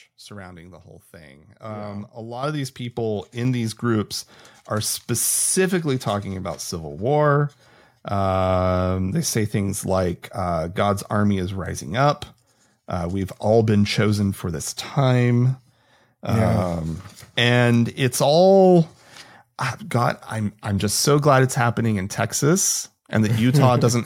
surrounding the whole thing. Um, yeah. A lot of these people in these groups are specifically talking about civil war. Um, they say things like uh, God's army is rising up. Uh, we've all been chosen for this time. Yeah. Um, and it's all God. I'm I'm just so glad it's happening in Texas and that Utah doesn't